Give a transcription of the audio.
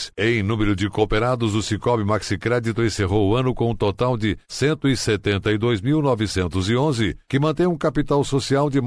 Em número de cooperados, o Cicobi Crédito encerrou o ano com um total de 172.911, que mantém um capital social de